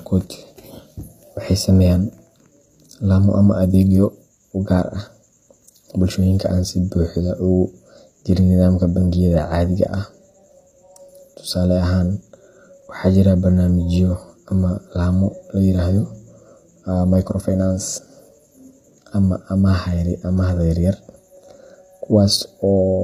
qaarkood waxay sameeyaan laamo ama adeegyo u gaar ah bulshooyinka aan si buuxda ugu jirin nidaamka bangiyada caadiga ah. Tusaale ahaan, waxaa jira barnaamijyo ama laamo la yiraahdo microfinance ama amaahda yaryar, kuwaas oo